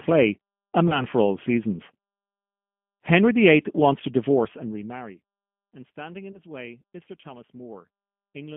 play, A Man for All Seasons. Henry VIII wants to divorce and remarry, and standing in his way is Sir Thomas More, England's